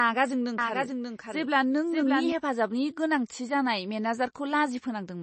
रागा जोंनो ओंखारो जेब्ला नों नोंनि हेफाजाबनि गोनांथि जानाय मेनेजारखौ लाजि फोनांदोंमोन!